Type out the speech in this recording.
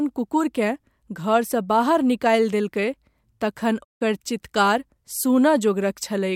कुकुरकेँ घरसँ बाहर निकालि देलकै तखन ओकर चीत्कार सुनऽ जोगरक छलैक।